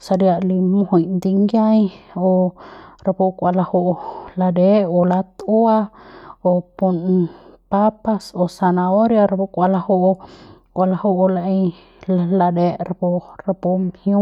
saria li mujuiñ ndingiai o rapu kua laju'u lade o lat'ua o pun papas o zanahoria rapu kua laju'u kua laju'u laei la lade' rapu rapu mjiung